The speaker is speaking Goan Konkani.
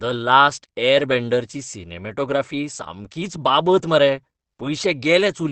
"द लास्ट एअरबँडर" ची सिनेमॅटोग्राफी सामकीच बाबत मरे, पयशे गेले चुलींत!